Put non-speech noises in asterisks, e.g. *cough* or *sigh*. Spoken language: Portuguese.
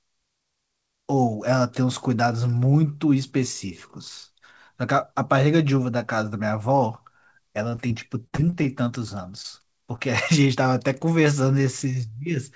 Ou ela tem uns cuidados muito específica. Só que A a parreira de uva da casa da minha avó Ela tem tipo trinta e tantos anos. Porque a *laughs* gente tava até conversando esses dias.